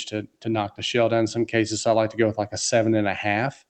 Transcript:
to to knock the shell down. In some cases, so I like to go with like a seven and a half.